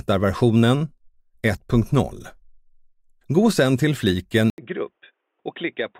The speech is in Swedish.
Mätarversionen 1.0. Gå sedan till fliken Grupp och klicka